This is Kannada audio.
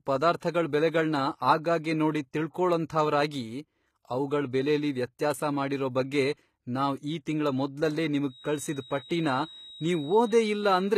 ಪದಾರ್ಥಗಳ್ ಬೆಲೆಗಳ್ನ ಆಗಾಗ್ಗೆ ನೋಡಿ ತಿಳ್ಕೊಳೋಂಥವ್ರಾಗಿ, ಅವ್ಗಳ್ ಬೆಲೆಲಿ ವ್ಯತ್ಯಾಸ ಮಾಡಿರೋ ಬಗ್ಗೆ ನಾವ್ ಈ ತಿಂಗ್ಳ ಮೊದ್ಲಲ್ಲೇ ನಿಮ್ಗ್ ಕಳ್ಸಿದ್ ಪಟ್ಟಿನ ನೀವ್ ಓದೇ ಇಲ್ಲ ಅಂದ್ರೆ